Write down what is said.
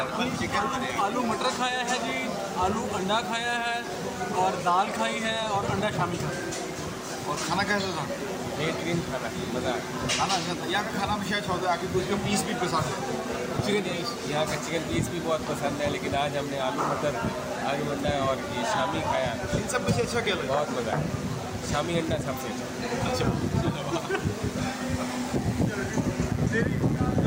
chicken आलू मटर खाया है जी आलू अंडा खाया है और दाल खाई है और अंडा शामिल खाया है और खाना कैसा था बेहतरीन खाना मज़ा खाना अच्छा था यहाँ का खाना भी शायद छोड़ दिया आखिर उसका पीस भी पसंद है चिकन यहाँ का चिकन पीस भी बहुत पसंद है लेकिन आज हमने आलू मटर आलू अंडा और ये शामी खाया इन सब कुछ अच्छा क्या लगा बहुत मज़ा शामी अंडा सबसे अच्छा अच्छा